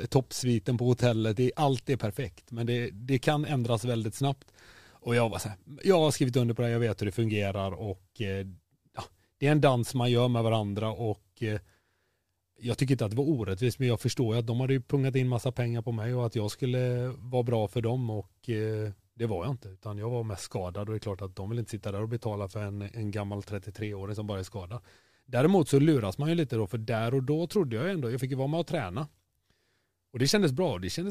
toppsviten på hotellet, allt är perfekt. Men det, det kan ändras väldigt snabbt. Och jag var så här, jag har skrivit under på det, jag vet hur det fungerar och eh, ja, det är en dans man gör med varandra och eh, jag tycker inte att det var orättvist, men jag förstår ju att de hade ju pungat in massa pengar på mig och att jag skulle vara bra för dem och det var jag inte, utan jag var mest skadad och det är klart att de vill inte sitta där och betala för en, en gammal 33-åring som bara är skadad. Däremot så luras man ju lite då, för där och då trodde jag ändå, jag fick ju vara med och träna. Och det kändes bra, det kändes